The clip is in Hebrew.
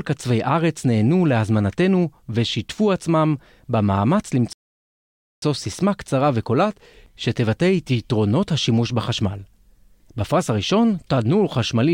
קצווי ארץ נהנו להזמנתנו ושיתפו עצמם במאמץ למצוא סיסמה קצרה וקולעת שתבטא את יתרונות השימוש בחשמל. בפרס הראשון, תנור חשמלי